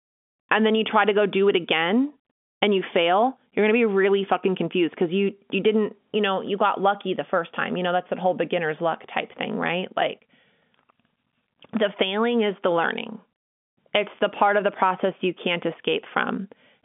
and then you try to go do it again and you fail, you're going to be really fucking confused because you you didn't, you know, you got lucky the first time. You know, that's that whole beginner's luck type thing, right? Like the failing is the learning. It's the part of the process you can't escape from.